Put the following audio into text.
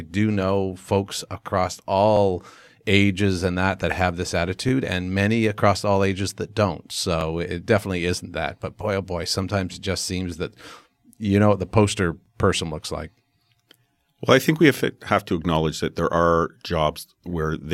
do know folks across all ages and that that have this attitude and many across all ages that don't so it definitely isn't that but boy oh boy sometimes it just seems that you know what the poster person looks like well, I think we have to, have to acknowledge that there are jobs where they've